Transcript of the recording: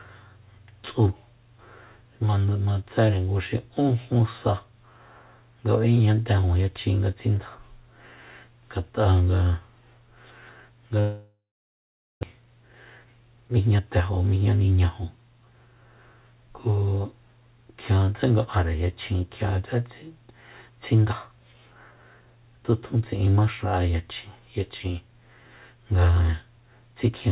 tsu manda matsére ngu xi ún jun sa nga b'ejña tenju yachjin nga tsindá ngat'a nga mijñatéju mijñaniñaju ku tkiatse nga áre yachjin kjiatse tsinda tutjun tsi'inma xa'e yachjin- yachjin tsikjien